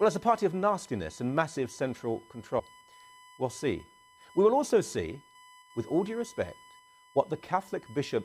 well, as a party of nastiness and massive central control. We'll see. We will also see, with all due respect, what the Catholic bishops